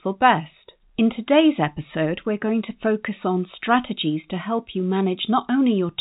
best. In today's episode, we're going to focus on strategies to help you manage not only your